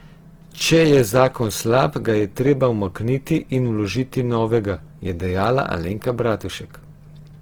Če je zakon slab, ga je treba umakniti in vložiti novega, je dejala Alenka Bratušek.